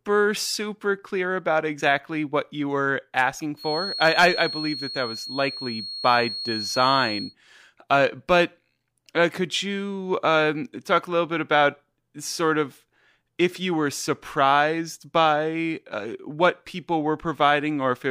super clear about exactly what you were asking for. I I, I believe that that was likely by design, uh, but uh, could you um, talk a little bit about sort of if you were surprised by uh, what people were providing or if it